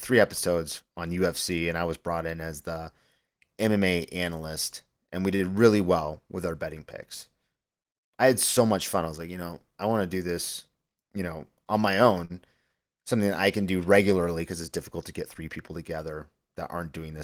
three episodes on UFC, and I was brought in as the MMA analyst, and we did really well with our betting picks. I had so much fun. I was like, you know, I want to do this, you know, on my own, something that I can do regularly because it's difficult to get three people together that aren't doing this